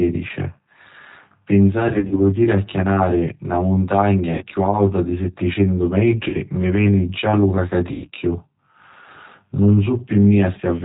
erici. Pinsari di putiri acchianari na muntagna chiù auta di setticentu metri mi veni già lu cacaticchiu, nun sunnu pi mia sti